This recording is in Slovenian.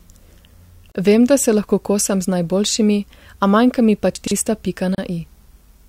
Vem, da se lahko kosam z najboljšimi, a manjka mi pač tista pika na i.